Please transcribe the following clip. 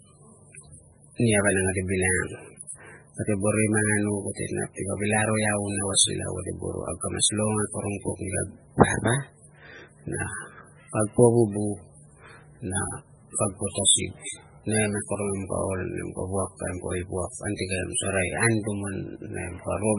Nia vanang kate bilang. Kate boro i manganu kate nap ti ka vil aro iau nau a silau, kate boro. Kag ka mas longong aro pok ni kag papa na kag po vubu na kag po tasig. Namem akorong nem ka ol, nem ka wuak kem poi wuak anti kamem sarai anutuman namem ka ro